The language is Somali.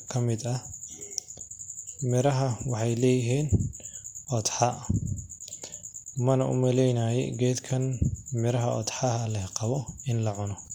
kamid ah, miraha waxay leyihin qodxa, mana umaleynayi gedkan miraha qodxaha leh qawo ini lacuno